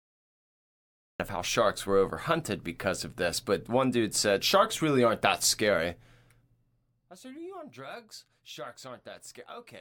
of how sharks were overhunted because of this. But one dude said sharks really aren't that scary. I said, "Are you on drugs? Sharks aren't that scary." Okay,